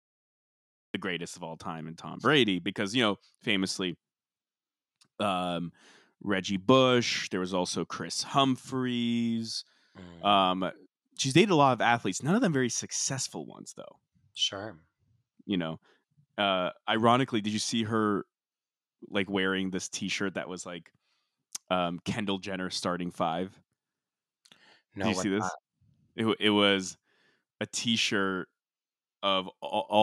the greatest of all time and Tom Brady because you know famously um, Reggie Bush, there was also Kris Humphries. Mm. Um, she's dated a lot of athletes, none of them very successful ones though. Sure. You know, uh, ironically, did you see her like wearing this T-shirt that was like um, Kendall Jenner starting five? No, did you see this? It, it was a T-shirt of all, all